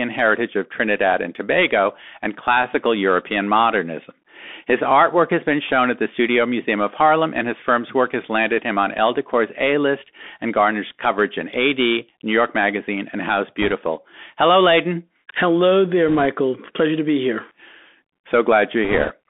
heritage of Trinidad and Tobago and classical European modernism. His artwork has been shown at the Studio Museum of Harlem, and his firm's work has landed him on Elle Decor's A list and garners coverage in AD, New York Magazine, and House Beautiful. Hello, Leyden. Hello there, Michael. Pleasure to be here. So glad you're here.